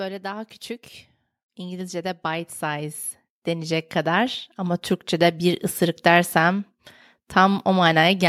böyle daha küçük, İngilizce'de bite size denecek kadar ama Türkçe'de bir ısırık dersem tam o manaya